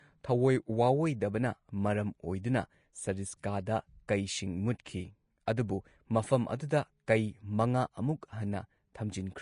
ꯊꯑꯣꯏ ꯋꯥꯑꯣꯏꯗꯕꯅ ꯃꯔꯝ ꯑꯣꯏꯗꯨꯅ, ꯁꯔꯤꯁꯀꯥꯗ ꯀꯩꯁꯤꯡ ꯃꯨꯠꯈꯤ, ꯑꯗꯨꯕꯨ ꯃꯐꯝ ꯑꯗꯨꯗ ꯀꯩ ꯃꯉꯥ ꯑꯃꯨꯛ ꯍꯟꯅ ꯊꯝꯖꯤꯟꯈ꯭ꯔꯦ꯫